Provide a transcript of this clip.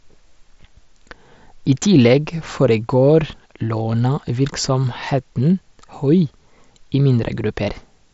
I tillegg foregår lånevirksomheten "Hui" i mindre grupper.